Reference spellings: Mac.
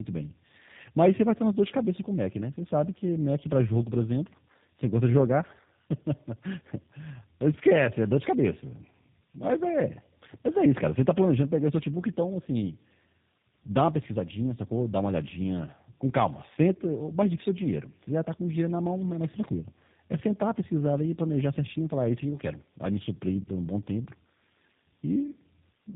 muito bem. Mas você vai ter umas dor de cabeça com o Mac, né? Você sabe que Mac para jogo, por exemplo, você gosta de jogar, esquece, é dor de cabeça. Mas é, mas é isso, cara. Você tá planejando pegar esse notebook, então, assim, dá uma pesquisadinha, sacou? Dá uma olhadinha com calma. Senta, o mais difícil é o dinheiro. Você já tá com o dinheiro na mão, é mais tranquilo. É sentar, pesquisar ali, planejar certinho, falar, é isso que eu quero. Aí me suprir por um bom tempo e